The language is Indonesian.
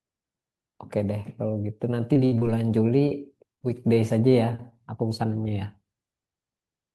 Oke deh kalau gitu nanti di bulan Juli weekdays aja ya. Aku pesannya ya.